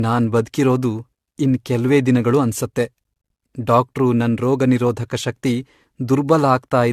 ನಾನ್ ಬದ್ಕಿರೋದು ಇನ್ನ್ ಕೆಲ್ವೇ ದಿನಗಳು ಅನ್ಸತ್ತೆ. ಡಾಕ್ಟ್ರು ನನ್ ರೋಗನಿರೋಧಕ ಶಕ್ತಿ ದುರ್ಬಲ ಆಗ್ತಾ